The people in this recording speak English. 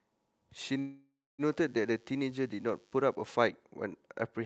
she noted that the teenager did not put up A fight when